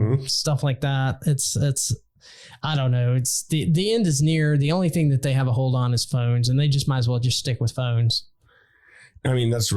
mm-hmm. stuff like that. It's it's I don't know. It's the the end is near. The only thing that they have a hold on is phones, and they just might as well just stick with phones. I mean, that's